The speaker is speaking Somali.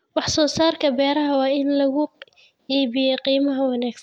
Wax soo saarka beeraha waa in lagu iibiyaa qiimo wanaagsan.